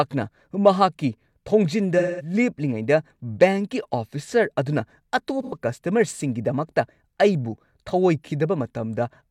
ꯑꯩꯍꯥꯛꯅ ꯃꯍꯥꯛꯀꯤ ꯊꯣꯡꯖꯤꯟꯗ ꯂꯦꯞꯂꯤꯉꯩꯗ ꯕꯦꯡꯛꯀꯤ ꯑꯣꯐꯤꯁꯔ ꯑꯗꯨꯅ ꯑꯇꯣꯞꯄ ꯀꯁꯇꯃꯔꯁꯤꯡꯒꯤꯗꯃꯛꯇ ꯑꯩꯕꯨ ꯊꯧꯑꯣꯏꯈꯤꯗꯕ ꯃꯇꯝꯗ